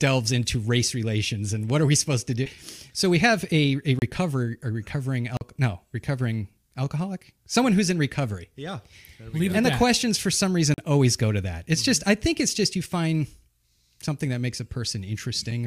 delves into race relations and what are we supposed to do. So we have a a recover a recovering al- no recovering alcoholic someone who's in recovery. Yeah, and the questions for some reason always go to that. It's mm-hmm. just I think it's just you find something that makes a person interesting